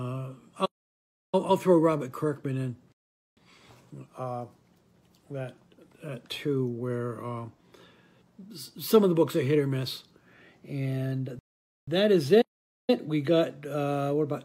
I'll, I'll, throw Robert Kirkman in that, that too, where some of the books are hit or miss. And that is it. We got, uh, what, about